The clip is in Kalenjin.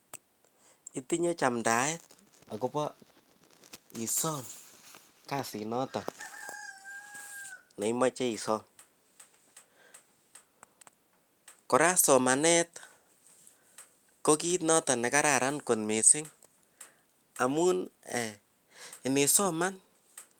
kole itinye chamdaet isom Kasinotok imoche isom kora somanet KO kit noto nekararan mising amu eeh ngisoma